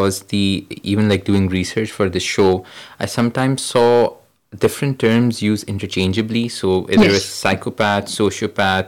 the even like doing research for this show, I sometimes saw different terms used interchangeably. So yes. a psychopath, sociopath.